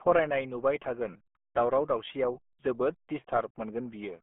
फरायनाय नुबाय थागोन दावराव दावसिआव जोबोद दिसथारब मोनगोन बियो